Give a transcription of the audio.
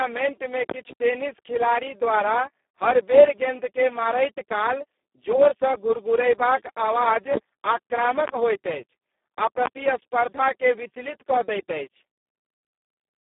टूर्नामेन्टमे किछु टेनिस खेलाड़ी द्वारा हर बेर गेन्दकेँ मारैत काल जोरसँ घुरघुरयबाक आवाज आक्रामक होएत अछि आ प्रतिस्पर्धाकेँ विचलित कऽ दैत अछि।